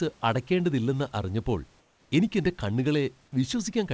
അടയ്ക്കേണ്ടതില്ലെന്ന് അറിഞ്ഞപ്പോൾ എനിക്ക് എന്റെ കണ്ണുകളെ വിശ്വസിക്കാൻ